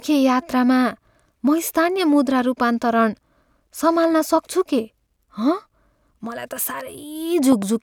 यात्रामा म स्थानीय मुद्रा रूपान्तरण सम्हाल्न सक्छु के, हँ? मलाई त साह्रै झुकझुकी